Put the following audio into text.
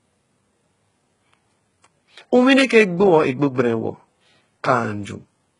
onwi nɛkɛ gbo-ɔ, egbo gberewɔr? Akaa nju.